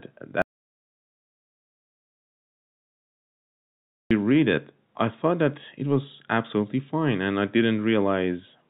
that reread it, I thought that it was absolutely fine and I didn't realize